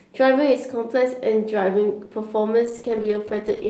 driving is complex and driving performance can be affected